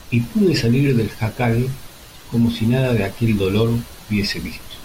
y pude salir del jacal como si nada de aquel dolor hubiese visto.